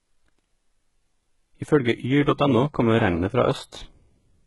I følge yr.no kommer regnet fra øst.